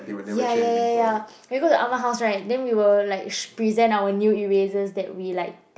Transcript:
ya ya when we go to Ah-Ma house right then we will like present our new eraser that we like take